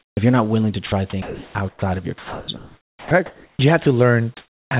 if you're not willing to try things outside of your comfort zone. Exactly. You have to learn as